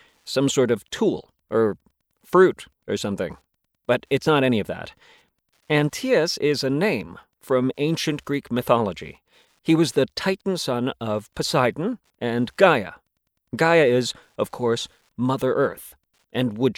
some sort of tool or fruit or something. But it's not any of that. Antaeus is a name from ancient Greek mythology. He was the Titan son of Poseidon and Gaia. Gaia is, of course, Mother Earth, and would